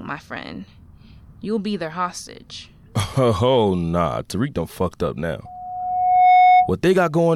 my friend, you'll be their hostage. Oh, nah. Tariq done fucked up now. What they got going